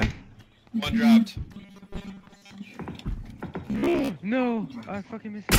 One dropped. no! I fucking missed